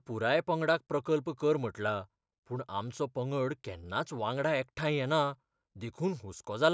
पुराय पंगडाक प्रकल्प कर म्हटलां, पूण आमचो पंगड केन्नाच वांगडा एकठांय येना, देखून हुस्को जाला